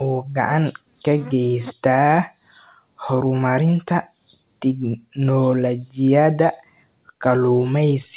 uu gacan ka geystaa horumarinta tignoolajiyada kalluumaysiga.